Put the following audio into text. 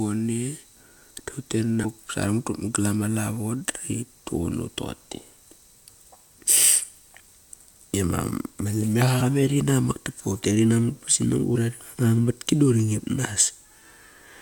sivone dut ter inamak ba saro mak dut man gal ama lavo darit tuqun nut toqote ime ma lameqa qameri namak. Dapa utet inamak basa urani anga nganga matki duri ngip nas.